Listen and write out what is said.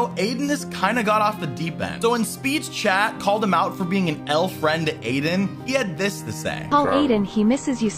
Adin has kinda got off the deep end. So when Speed's chat called him out for being an L friend to Adin, he had this to say. Call bro. Adin, he misses you,